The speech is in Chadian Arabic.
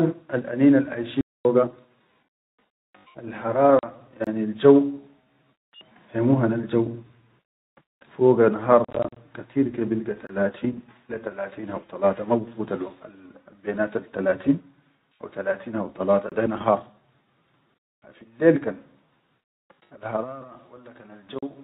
al aninal aishin foga alharara yanil jaw hemu hanal jaw foga nahar da, katir ke bilgatalatin le talatin haw talatin ma bifutanbenatttalatin haw talatin haw talata da nahar, ha fillel kan alharara walla kan aljaw